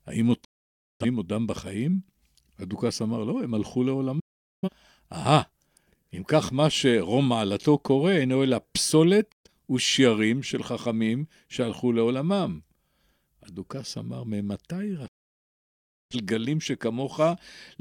האם אותם עודם בחיים? הדוכס אמר, לא, הם הלכו לעולמם. אהה, אם כך מה שרום מעלתו קורא אינו אלא פסולת ושיערים של חכמים שהלכו לעולמם. הדוכס אמר, ממתי גלגלים שכמוך